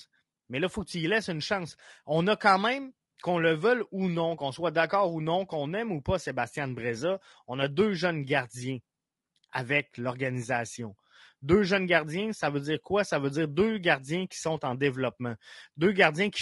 mais là, il faut que tu y laisses une chance. On a quand même, qu'on le veuille ou non, qu'on soit d'accord ou non, qu'on aime ou pas Sébastien Breza, on a deux jeunes gardiens avec l'organisation. Deux jeunes gardiens, ça veut dire quoi? Ça veut dire deux gardiens qui sont en développement. Deux gardiens qui